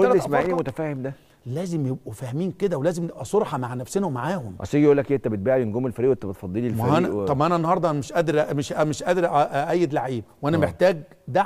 الاسماعيلي متفاهم ده لازم يبقوا فاهمين كده ولازم نبقى صرحه مع نفسنا ومعاهم اصل يجي يقول لك ايه انت بتبيع نجوم الفريق وانت بتفضلي لي الفريق و... طب انا النهارده مش قادر مش مش قادر ايد لعيب وانا أوه. محتاج دعم